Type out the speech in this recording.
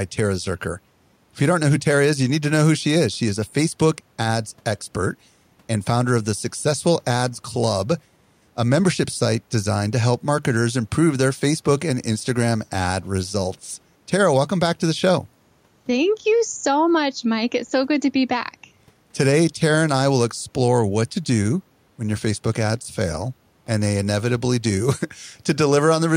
Tara Zirker. If you don't know who Tara is, you need to know who she is. She is a Facebook ads expert and founder of the Successful Ads Club, a membership site designed to help marketers improve their Facebook and Instagram ad results. Tara, welcome back to the show. Thank you so much, Mike. It's so good to be back. Today, Tara and I will explore what to do when your Facebook ads fail, and they inevitably do, to deliver on the